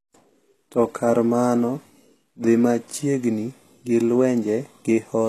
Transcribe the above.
To kar mano, dhi machiegni gi lwenje gi